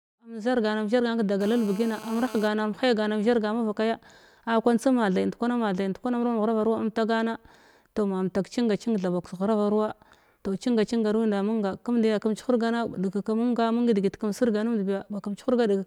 ruwa am zhargan am zhargan kedagala elbagina am rahgana ma haigana am zhargam mava kaya á kwan tsum má the ndkwana mathe ndkwana am nuram ghrava ruwa toh cinga cingaruna munga kemndina kam xhuhurgana da da kwana munga degit kem sirga numd biya ba kəm chuhurga dekek